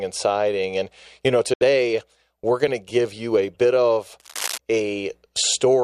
and siding. And, you know, today, we're going to give you a bit of a story